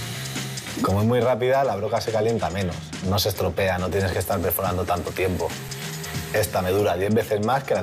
Como es muy rápida, la broca se calienta menos, no se estropea, no tienes que estar perforando tanto tiempo. Esta me dura 10 veces más que la